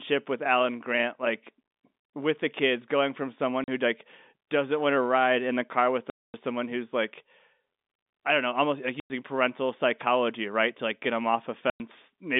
with Alan Grant, like with the kids, going from someone who like doesn't want to ride in the car with them someone who's like I don't know, almost like using parental psychology, right, to like get them off a fence, maybe